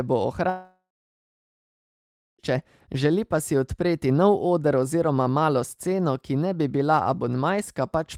bo ohranil želi pa si odpreti nov oder oziroma malo sceno, ki ne bi bila abonmajska, pač